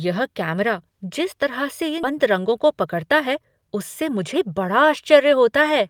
यह कैमरा जिस तरह से इन जीवंत रंगों को पकड़ता है उससे मुझे बड़ा आश्चर्य होता है!